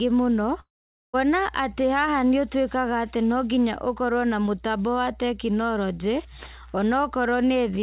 mũno, kuona atĩ haha nĩ ũtuĩkaga atĩ no nginya ũkorwo na mũtambo wa tekinoronjĩ, onokorwo nĩ